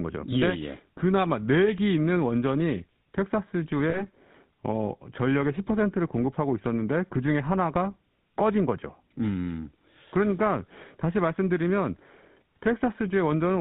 거죠. 근데 예, 예. 그나마 내기 있는 원전이 텍사스주의 어, 전력의 10%를 공급하고 있었는데 그 중에 하나가 꺼진 거죠. 음. 그러니까 다시 말씀드리면 텍사스주의 원전은